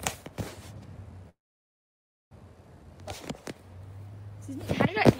Excuse me, how did I,